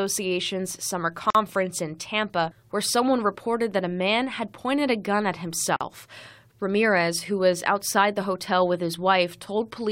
Association's summer conference in Tampa, where someone reported that a man had pointed a gun at himself. Ramirez, who was outside the hotel with his wife, told police